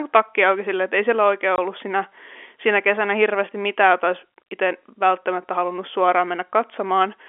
kuin takki auki silleen, että ei siellä oikein ollut siinä, siinä kesänä hirveästi mitään, jota olisi itse välttämättä halunnut suoraan mennä katsomaan,